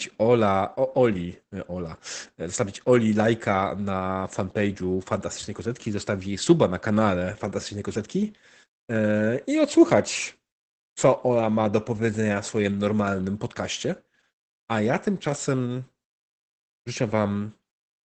Ola, o, Oli, e, Ola, e, zostawić Oli lajka na fanpage'u Fantastycznej Kozetki, zostawić jej suba na kanale Fantastycznej Kozetki i odsłuchać, co Ola ma do powiedzenia w swoim normalnym podcaście. A ja tymczasem życzę Wam